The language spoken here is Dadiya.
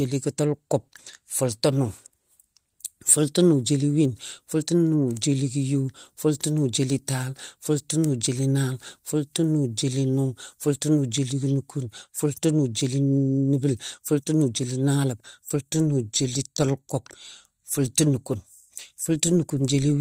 jeligɔ təlkʊb, fʊltənʊ, fʊltənʊ jeli win, fʊltənʊ jeli yo, fʊltənʊ jeli taal, fʊltənʊ jeli naal, fʊltənʊ jeli nʊ, fʊltənʊ nukun, fʊltənʊ jeli nəbəl, fʊltənʊ jeli naaləb, fʊltənʊ jeli tʊlkʊb, fʊltənukun, fʊltənukun jeli